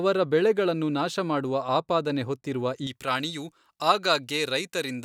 ಅವರ ಬೆಳೆಗಳನ್ನು ನಾಶಮಾಡುವ ಆಪಾದನೆ ಹೊತ್ತಿರುವ ಈ ಪ್ರಾಣಿಯು ಆಗಾಗ್ಗೆ ರೈತರಿಂದ